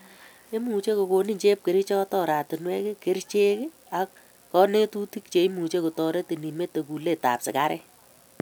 Imuche kokonin chepkerichot oratunwek , kerichek ak kanetutik che imuche kotoretin imete kulet ab sigaret